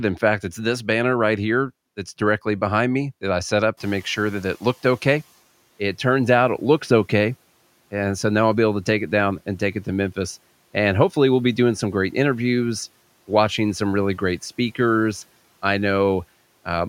In fact, it's this banner right here that's directly behind me that I set up to make sure that it looked okay. It turns out it looks okay. And so now I'll be able to take it down and take it to Memphis. And hopefully, we'll be doing some great interviews, watching some really great speakers. I know uh,